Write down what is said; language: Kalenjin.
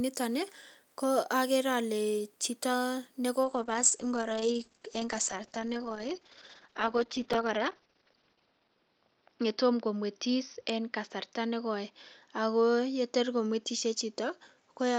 initok ii koo ogere ole chito nekokopass ngoroik en kasarta nekoi ii ako chito kora netomkomwetis en kasarta nekoi ako yetor komwetishie chito